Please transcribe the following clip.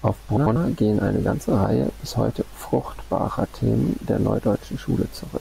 Auf Brunner gehen eine ganze Reihe bis heute fruchtbarer Themen der neudeutschen Schule zurück.